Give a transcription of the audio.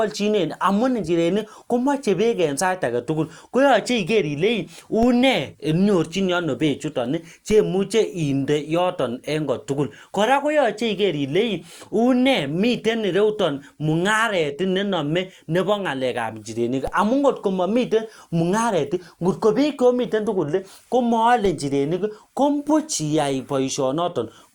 wolowlchinen amun njirenik komoche beek en sait agetugul koyoche iger ile ii unee inyorchini anoo bechuton ii chemuche inde yoton en kotugul kora koyoche iger ilee ii une miten ire yuton mung'aret nenome nepo ngalek ab njirenikii amun ngotko momiten mung'aret ngotkobiik cheomiten tugul ii komoole njirenik kobuch iyai boishonoton